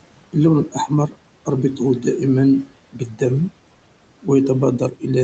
اللون الأحمر اربطه دائما بالدم ويتبادر الى